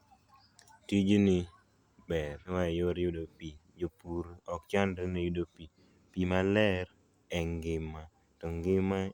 Tijni ber e yor yudo pi, jopur ok chandre ne yudo pi, pi maler en ngima to ngima